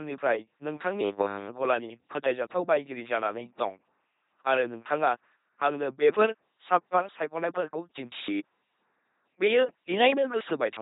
बोसोरनिफ्राय नोंथांनि गहेना गलानि फोथायजाथाव बायगिरि जानानै दं, आरो नोंथाङा आंनो बेफोर साबपार सायख'नायफोरखौ दिन्थियो? बेयो इनायनो गोसो बायथावना!